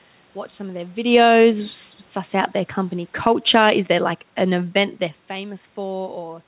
Watch some of their videos, suss out their company culture. Is there like an event they're famous for or